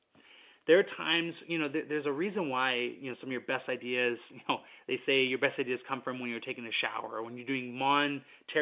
there are times, you know, there's a reason why, you know, some of your best ideas, you know, they say your best ideas come from when you're taking a shower, when you're doing monetary